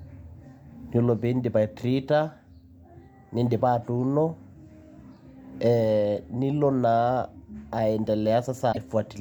iyiolo pee idim aitreator, nidipa atuuno nilo naa aendelea afuatilia